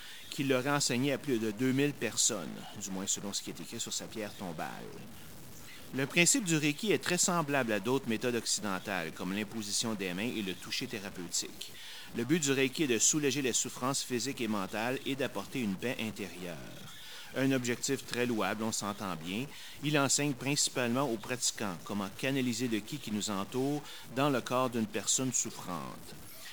qui l'aurait enseigné à plus de 2000 personnes, du moins selon ce qui est écrit sur sa pierre tombale. Le principe du Reiki est très semblable à d'autres méthodes occidentales, comme l'imposition des mains et le toucher thérapeutique. Le but du Reiki est de soulager les souffrances physiques et mentales et d'apporter une paix intérieure. Un objectif très louable, on s'entend bien. Il enseigne principalement aux pratiquants comment canaliser le ki qui nous entoure dans le corps d'une personne souffrante.